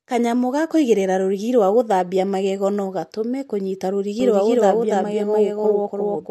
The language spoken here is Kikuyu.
Kanyamũ ka kũigĩrĩra rũrigi rwa gũthambia magego no gatũme kũnyita rũrigi rwa gũthambia magego gũkorũo kũhũthũ.